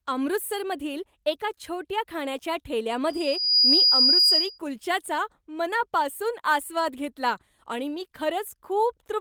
अमृतसरमधील एका छोट्या खाण्याच्या ठेल्यामध्ये मी अमृतसरी कुलच्याचा मनापासून आस्वाद घेतला. आणि मी खरंच खूप